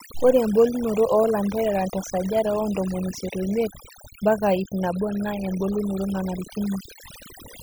Ore embulunoto oolanterera tesajata oontomoni isiet omiet mpaka iip naboo naa embulunoto nanarikino.